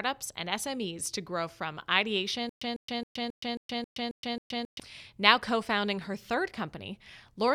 startups and SMEs to grow from ideation Now co founding her third company, Laura's